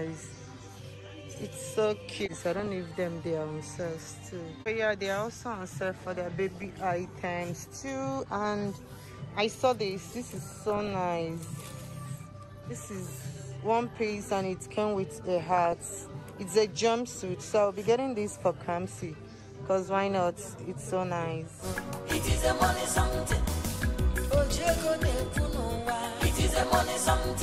It's so cute. So I don't leave them there on sale too. But yeah, they are also on sale for their baby items too. And I saw this. This is so nice. This is one piece and it came with a hat. It's a jumpsuit, so I'll be getting this for Kamsi. Because why not? It's so nice. It is a money something. It is a money something.